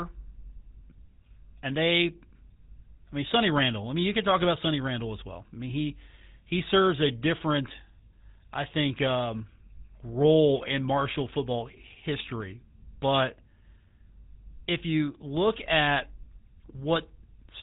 and they, I mean, Sonny Randle. I mean, you can talk about Sonny Randle as well. I mean, he he serves a different, I think, um, role in Marshall football history. But if you look at what